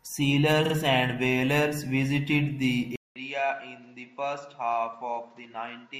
Sealers and whalers visited the area in the first half of the nineteenth